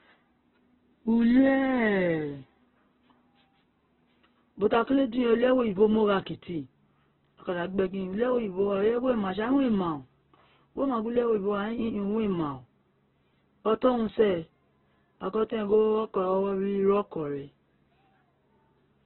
ubo ti a kele dun irẹyé uli-yibo mo gha kiti a ka da gin gbéè gin uli ewo-yibo wo gha o je gin wé ma sá an in owun éè mà o, ọtọn wun séè a gin ọtọn gin o wi ẹwo ira ọkọ rẹ